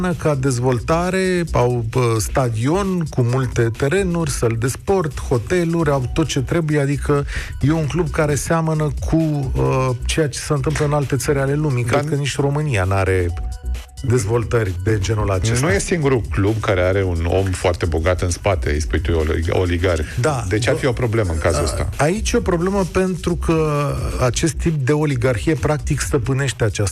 ca dezvoltare, au bă, stadion cu multe terenuri, săl de sport, hoteluri, au tot ce trebuie, adică e un club care seamănă cu uh, ceea ce se întâmplă în alte țări ale lumii. Dar... Cred că nici România nu are dezvoltări de genul acesta. Nu e singurul club care are un om foarte bogat în spate, îi spui tu oligar. Da, deci ar fi o problemă în cazul ăsta. Aici e o problemă pentru că acest tip de oligarhie practic stăpânește această